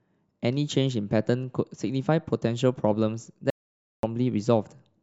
any change in pattern could signify potential problems that promptly resolved